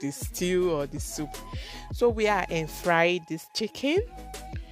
the stew or the soup. So we are and fry this chicken